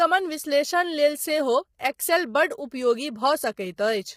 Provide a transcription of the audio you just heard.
विश्लेषण लेल सेहो एक्सेल बड्ड उपयोगी भऽ सकैत अछि।